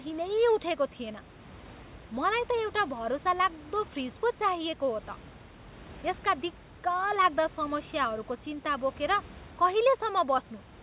कहिल्यै उठेको थिएन। मलाई त एउटा भरोसालाग्दो फ्रिज पो चाहिएको हो त। यसका दिक्कलाग्दा समस्याहरूको चिन्ता बोकेर कहिलेसम्म बस्नू?